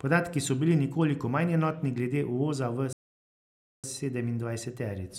Podatki so bili nekoliko manj enotni glede uvoza v sedemindvajseterico.